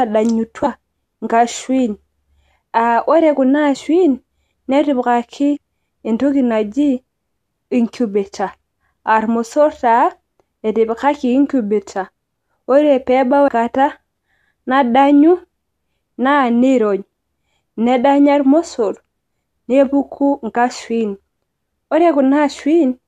ootadanyutua inkashuiin. ore kuna aishuin netipikaki entoki naji incubator aa irmosor taa etipikaki incubator ore pee ebau enkata nadanyu, naa nirony. nedanya irkmosor naa nepuku inkashuin. ore kuna ashuin